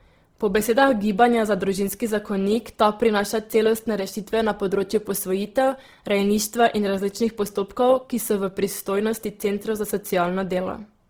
Po besedah Gibanja za družinski zakonik ta prinaša celostne rešitve na področju posvojitev, rejništva in različnih postopkov, ki so v pristojnosti centrov za socialno delo.